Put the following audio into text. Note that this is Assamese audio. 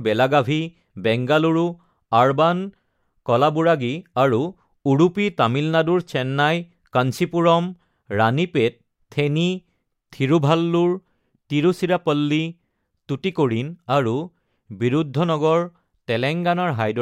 বেলাগাভি, বেংগালুৰু আৰবান, কলাবুৰাগি আৰু উড়ুপি তামিলনাডুৰ চেন্নাই, কাঞ্চিপুৰম, ৰাণিপেত, থেনি, থিৰুভাল্লুৰ, তিৰুচিৰাপ্পলি, টুটিকৰিণ আৰু বিৰুদ্ধনগৰ তেলেংগানাৰ